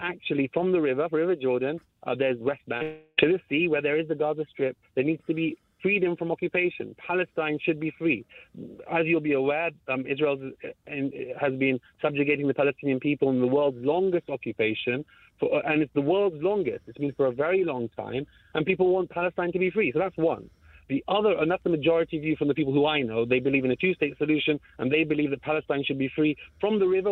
actually from the river, River Jordan, uh, there's West Bank, to the sea where there is the Gaza Strip, there needs to be freedom from occupation. Palestine should be free. As you'll be aware, um, Israel uh, uh, has been subjugating the Palestinian people in the world's longest occupation, for, uh, and it's the world's longest. It's been for a very long time, and people want Palestine to be free. So that's one. The other, and that's the majority view from the people who I know, they believe in a two state solution and they believe that Palestine should be free from the river